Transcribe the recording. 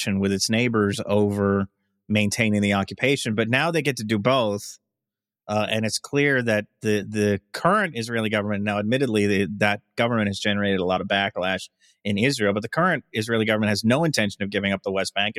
with its neighbors over maintaining the occupation. But now they get to do both. Uh, and it's clear that the, the current Israeli government, now admittedly, the, that government has generated a lot of backlash in Israel, but the current Israeli government has no intention of giving up the West Bank.